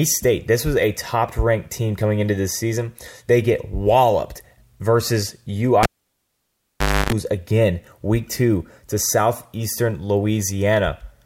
State, this was a top ranked team coming into this season. They get walloped versus UIW, lose again week two to Southeastern Louisiana